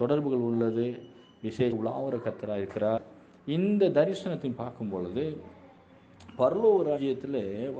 தொடர்புகள் உள்ளது விசேஷமாக உலாவர கத்தராக இருக்கிறார் இந்த தரிசனத்தின் பார்க்கும் பொழுது பர்லோக ராஜ்யத்தில்